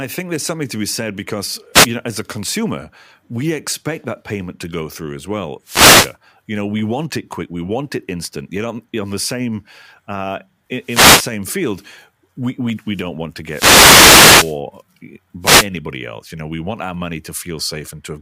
think there's something to be said because you know, as a consumer, we expect that payment to go through as well quicker. You know, we want it quick, we want it instant. You know, on the same uh, in, in that same field, we, we we don't want to get snagged for by anybody else. You know, we want our money to feel safe and to have